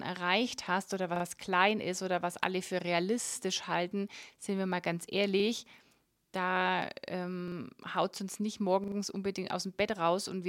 erreicht hast oder was klein ist oder was alle für realistisch halten, sind wir mal ganz ehrlich, da ähm, haut es uns nicht morgens unbedingt aus dem Bett raus und